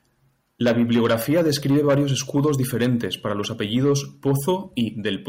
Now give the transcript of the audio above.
La bibliografía describe varios escudos diferentes para los apellidos "Pozo" y "del